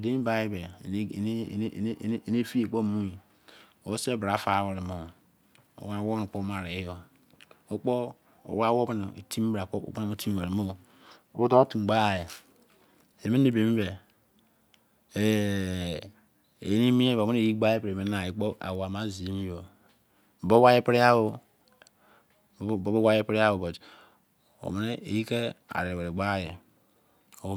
din ba, dei, emi fiye kpo mu, osu bra fa were mo ekpo ona awoy fian bra kpo timi were mo nun timi ben emene mi'en mie beh eyan mie enene gbe enene shari na awon ama zi mi-o bo-wi pere-o ye ka kri-ke agba-ye